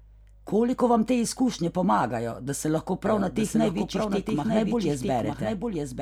Koliko vam te izkušnje pomagajo, da se lahko prav na teh največjih tekmah najbolje zberete?